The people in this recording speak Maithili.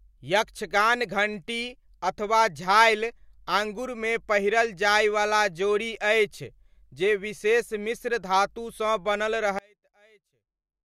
यक्षगान घण्टी अथवा झालि आङुरमे पहिरल जाइवला जोड़ी अछि जे विशेष मिश्र धातुसँ बनल रहैत अछि।